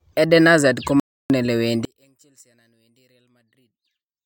Eden Hazard komoigen elewedi eng Chelsea anan wendi Real Madrid